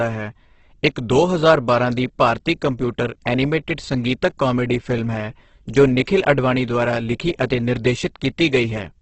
ਹੈ, ਇੱਕ ਦੋ ਹਜ਼ਾਰ ਬਾਰਾਂ ਦੀ ਭਾਰਤੀ ਕੰਪਿਊਟਰ ਐਨੀਮੇਟਿਡ ਸੰਗੀਤਕ ਕਾਮੇਡੀ ਫਿਲਮ ਹੈ ਜੋ ਨਿਖਿਲ ਅਡਵਾਨੀ ਦੁਆਰਾ ਲਿਖੀ ਅਤੇ ਨਿਰਦੇਸ਼ਿਤ ਕੀਤੀ ਗਈ ਹੈ।